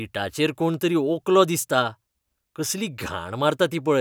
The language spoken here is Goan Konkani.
सीटाचेर कोण तरी ओंकलो दिसता, कसली घाण मारता ती पळय.